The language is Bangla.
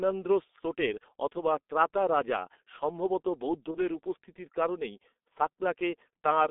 মেনান্দ্রোস সোটের অথবা "ত্রাতা রাজা", সম্ভবত বৌদ্ধদের উপস্থিতির কারণেই সাকলাকে তাঁর